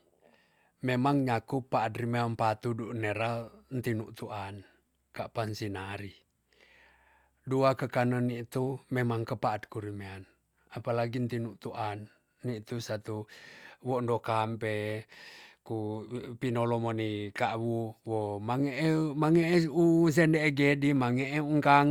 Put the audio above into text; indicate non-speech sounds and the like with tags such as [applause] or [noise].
memang nyaku pa adri meam pa tudu nera n tinutuan ka pa sinari. dua kekanen ni tu memang kepaat kurumen. apalagi tinutuan nitu satu woendo kampe ku [hesitation] pinolomoni kaawu wo mange e- mange e u sende gedi mange u